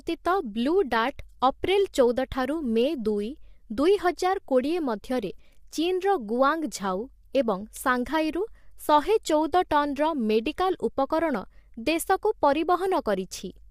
ବ୍ୟତୀତ Blue Dart April ଚଉଦ ଠାରୁ ମେ ଦୁଇ, ଦୁଇ ହଜାର କୋଡ଼ିଏ ମଧ୍ୟରେ ଚୀନର ଗୁଆଙ୍ଗ ଝାଉ ଏବଂ ସାଙ୍ଘାଇରୁ ଶହେ ଚଉଦ ଟନ୍‌ର ମେଡିକାଲ ଉପକରଣ ଦେଶକୁ ପରିବହନ କରିଛି ।